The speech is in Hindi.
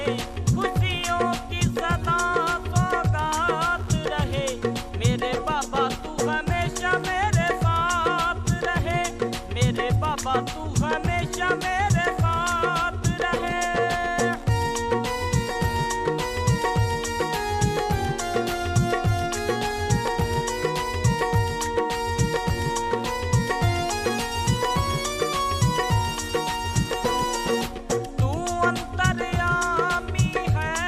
बाबा तू हमेशा में